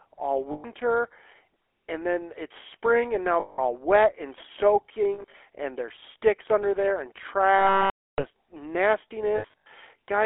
all winter. And then it's spring, and now all wet and soaking, and there's sticks under there, and trash, just nastiness. Guys,